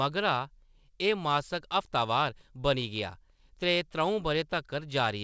मगरा, एह्‌‌ मासक हफ्तावार बनी गेआ ते त्र'ऊं बʼरें तक्कर जारी